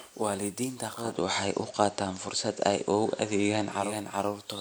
Waalidiinta qaarkood waxay u qaataan fursad ay ugu adeegaan carruurtooda.